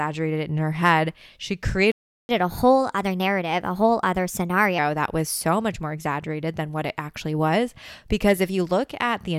exaggerated it in her head. She created a whole other narrative, a whole other scenario that was so much more exaggerated than what it actually was. Because if you look at the